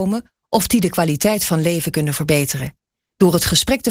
of die de kwaliteit van leven kunnen verbeteren. Door het gesprek te